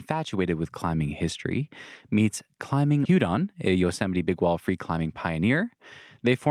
infatuated with climbing history, meets climbing Hudon, a Yosemite Big Wall free climbing pioneer, they form